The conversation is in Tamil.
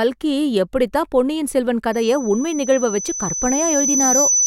கல்கி எப்படித்தான் பொன்னியின் செல்வன் கதையை உண்மை நிகழ்வ வைச்சி கற்பனையா எழுதினாரோ?